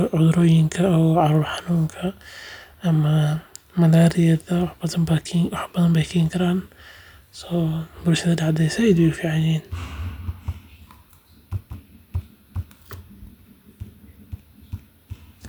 cuduroyinka ama calol canuunka ama malaryada wax badan Bay keeni karan so bulshada dhaxdeeda zaaid wayy u fican yihiin